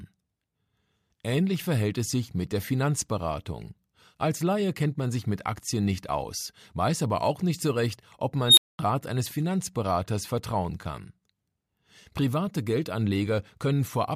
Ähnlich verhält es sich mit der Finanzberatung. Als Laie kennt man sich mit Aktien nicht aus, weiß aber auch nicht so recht, ob man Rat eines Finanzberaters vertrauen kann. Private Geldanleger können vorab